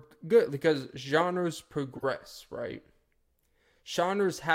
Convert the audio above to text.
good, because genres progress, right? Genres